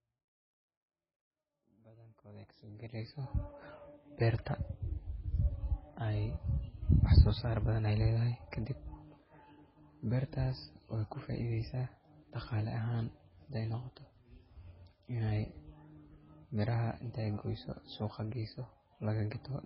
Badan kooda ay kasoo geliyso, beerta ay wax soo saar badan aye leedahay. Kadib, beertas oo ku faaiideysna dhaqaale ahaan day noqoto. Inay miraha intee goyso suuqka geysu laga gato